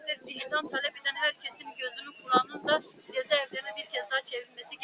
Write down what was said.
ve vicdan talep eden herkesin gözünün kulağının da cezaevlerine bir kez daha çevrilmesi